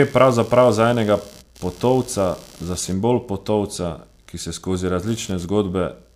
pravzaprav za enega potovca, za simbol potovca, ki se skozi različne zgodbe